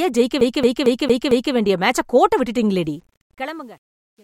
ஜெயிக்க வேண்டிய மேட்ச கோட்டை விட்டுட்டீங்களே டி. கெளம்புங்க. என் கண்ணு முன்னாடி நீக்காதீங்க.